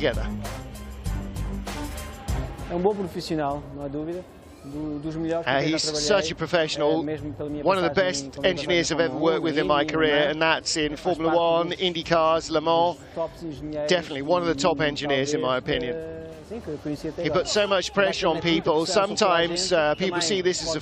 together. Uh, he's such a professional, one of the best engineers I've ever worked with in my career, and that's in Formula One, IndyCars, Le Mans. Definitely one of the top engineers, in my opinion. Eh, he puts so much pressure on people. Sometimes uh, people see this as a